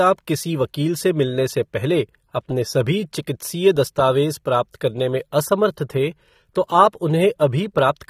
आप किसी वकील से मिलने से पहले अपने सभी चिकित्सीय दस्तावेज़ प्राप्त करने में असमर्थ थे, तो आप उन्हें अभी प्राप्त